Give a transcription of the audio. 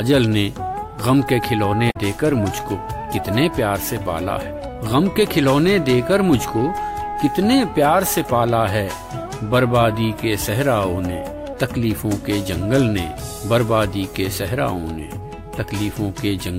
کاجل نے غم کے کھلونے دے کر مجھ کو کتنے پیار سے بالا ہے غم کے کھلونے دے کر مجھ کو کتنے پیار سے پالا ہے بربادی کے صحراؤں نے تکلیفوں کے جنگل نے بربادی کے صحراؤں نے تکلیفوں کے